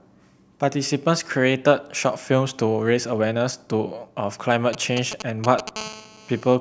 participants created short films to raise awareness do of climate change and what people